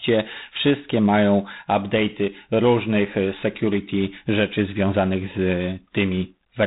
Wszystkie mają update'y różnych e, security rzeczy związanych z e, tymi